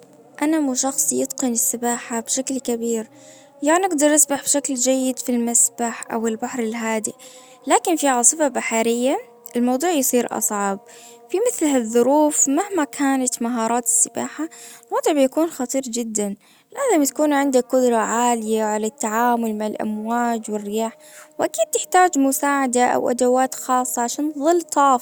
انا مو شخص يتقن السباحة بشكل كبير. يعني أجدر اسبح بشكل جيد في المسبح او البحر الهادئ. لكن في عاصفة بحرية الموضوع يصير اصعب في مثل هالظروف مهما كانت مهارات السباحة وضع بيكون خطير جدًا لازم تكون عندك قدرة عالية للتعامل مع الامواج والرياح واكيد تحتاج مساعدة او أدوات خاصة عشان تظل طافي.